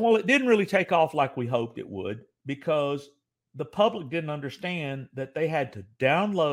Well, it didn't really take off like we hoped it would because the public didn't understand that they had to download